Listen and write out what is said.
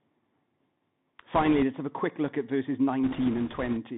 Finally, let's have a quick look at verses 19 and 20.